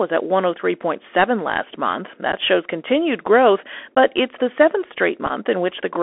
was at 103.7 last month. That shows continued growth, but it's the seventh straight month in which the